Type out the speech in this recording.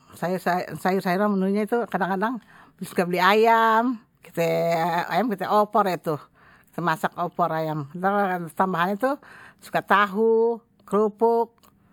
sayur-sayur menunya itu kadang-kadang suka beli ayam ayam kite opor itu kite masak opor ayam ntar tambahan itu suka tahu, krupuk